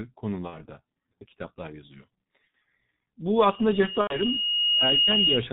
konularda kitaplar yazıyor. Bu aslında Jeff Dyer'ın erken bir